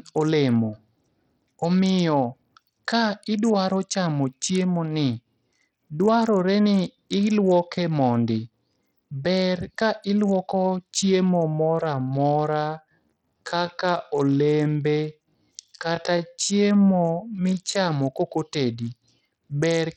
olemo. Omiyo ka idwaro chamo chiemoni, dwaroreni iluoke mondi. Ber ka iluoko chiemo moramora kaka olembe, kata chiemo michamo kokotedi. Ber